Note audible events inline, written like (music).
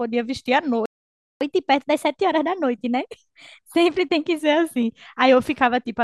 podia vestir à noite, perto das sete horas da noite, né? (laughs) Sempre tem que ser assim. Aí eu ficava, tipo, a